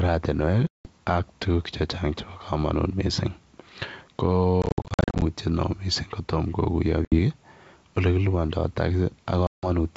oratinweek ak tuguuk che chaang chebo kamanut missing ko kaimutiet missing korom konyoor biik ole kilubanda [tax] ak kamanutiet